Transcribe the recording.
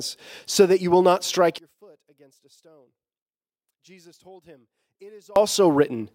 so that you will not strike your foot against a stone. Jesus told him, It is also written,